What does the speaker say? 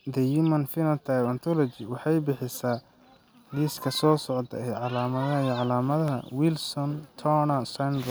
The Human Phenotype Ontology waxay bixisaa liiska soo socda ee calaamadaha iyo calaamadaha Wilson Turner syndrome.